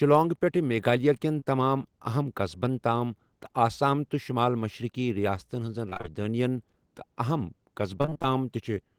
شِلانٛگ پٮ۪ٹھٕ میگھالیہ کٮ۪ن تمام اَہم قصبن تام تہٕ آسام تہٕ شُمال مشرِقی رِیاستن ہِنٛزن راجدانین تہٕ اہم قصبن تانہِ تہِ چھےٚ